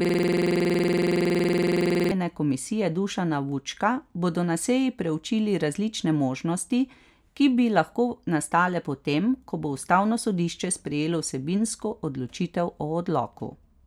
omenjene komisije Dušana Vučka bodo na seji preučili različne možnosti, ki bi lahko nastale potem, ko bo ustavno sodišče sprejelo vsebinsko odločitev o odloku.